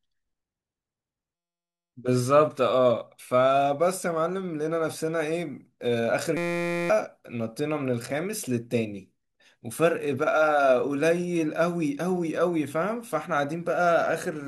بالظبط اه فبس يا معلم لقينا نفسنا ايه آه اخر بقى نطينا من الخامس للتاني وفرق بقى قليل قوي قوي قوي فاهم فاحنا قاعدين بقى اخر